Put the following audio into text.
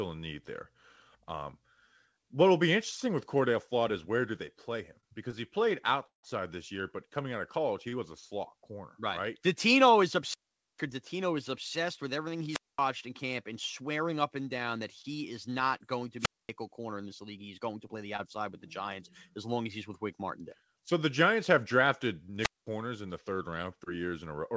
a need there. Um, what will be interesting with Cor'Dale Flott is where do they play him? Because he played outside this year, but coming out of college, he was a slot corner. Right. right? Detino is upset Detino is obsessed with everything he's watched in camp and swearing up and down that he is not going to nickel corner in this league. He's going to play the outside with the Giants as long as he's with Wink Martindale. So the Giants have drafted nickel corners in the third round three years in a row,